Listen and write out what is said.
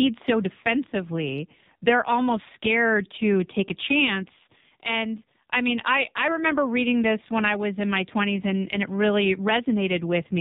so defensively. They're almost scared to take a chance and I mean, I, I remember reading this when I was in my 20s and, and it really resonated with